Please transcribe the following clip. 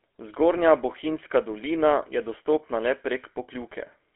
Zgornja bohinjska dolina je dostopna le prek Pokljuke.